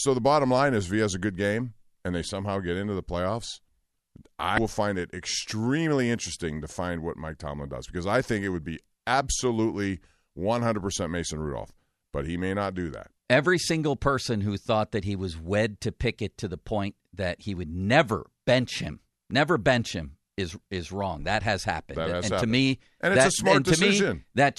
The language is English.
so the bottom line is, if he has a good game, and they somehow get into the playoffs, I will find it extremely interesting to find what Mike Tomlin does because I think it would be absolutely 100% Mason Rudolph, but he may not do that. Every single person who thought that he was wed to Pickett to the point that he would never bench him, never bench him, is is wrong. That has happened. That has and happened. to me, and that, it's a smart decision. Me, that